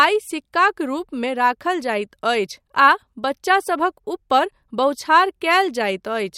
पाइ सिक्काक रूपमे राखल जाइत अछि आ बच्चासभक ऊपर बौछार कयल जाइत अछि।